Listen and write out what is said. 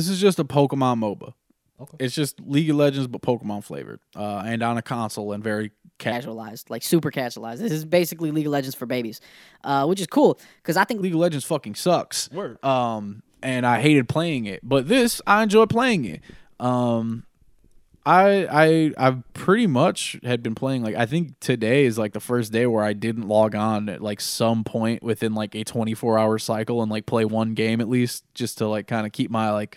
is just a Pokemon MOBA. Okay. It's just League of Legends but Pokemon flavored, uh, and on a console and very casualized, like super casualized. This is basically League of Legends for babies, uh, which is cool because I think League of Legends fucking sucks. Word. Um, and I hated playing it, but this I enjoy playing it. Um, I I I pretty much had been playing like I think today is like the first day where I didn't log on at like some point within like a 24 hour cycle and like play one game at least just to like kind of keep my like